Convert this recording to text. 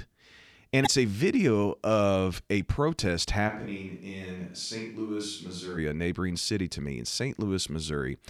And it's a video of a protest happening in St. Louis, Missouri, a neighboring city to me in St. Louis, Missouri.